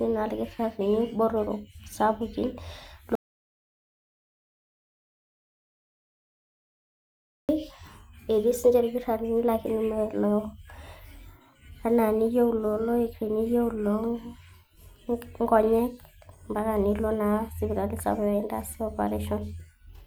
naa ilkitarini botor, sapukin, etii sinye irkitarini kake mee enee iniyeu iloo loik, ieyeu iloo ng'onyek naa mpaka nilo naa sipitali sapuk pee kintaasi operation.